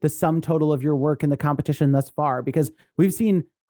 the sum total of your work in the competition thus far, because we've seen